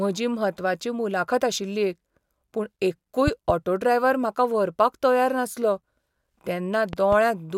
म्हजी म्हत्वाची मुलाखत आशिल्ली एक. पूण एक्कूय ऑटो ड्रायव्हर म्हाका व्हरपाक तयार नासलो तेन्ना दोळ्यांत